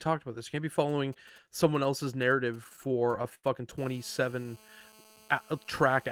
talked about this. You can't be following someone else's narrative for a fucking twenty seven a- track album.